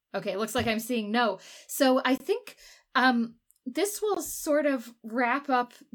Okay, it looks like I'm seeing no. So I think um, this will sort of wrap up